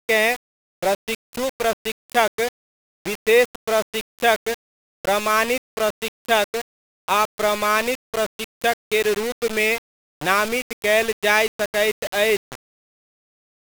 बेल्टकेँ प्रशिक्षु प्रशिक्षक, विशेष प्रशिक्षक, प्रमाणित प्रशिक्षक आ प्रमाणित प्रशिक्षक केर रूपमे नामित कयल जाय सकैत अछि।